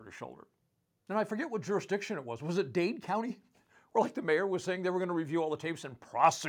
to shoulder. And I forget what jurisdiction it was. Was it Dade County? Or like the mayor was saying, they were going to review all the tapes and prosecute